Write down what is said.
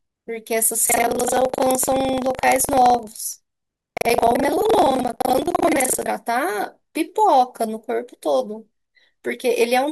Porque essas células alcançam locais novos. É igual o melanoma. Quando começa a tratar, pipoca no corpo todo. Porque ele é um